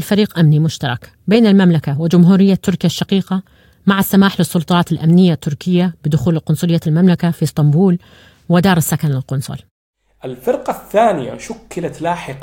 فريق أمني مشترك بين المملكة وجمهورية تركيا الشقيقة مع السماح للسلطات الأمنية التركية بدخول قنصلية المملكة في اسطنبول ودار السكن للقنصل الفرقة الثانية شكلت